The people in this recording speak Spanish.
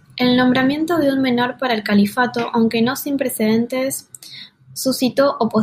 El nombramiento de un menor para el califato, aunque no sin precedentes suscitó